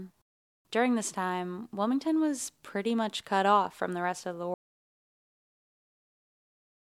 During this time, Wilmington was pretty much cut off from the rest of the of